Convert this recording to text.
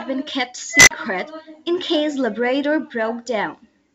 been kept secret, in case "Labrador" broke down.